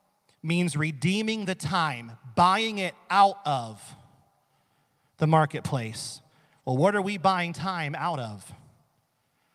means redeeming the time, buying it out of the marketplace. Well, what are we buying time out of?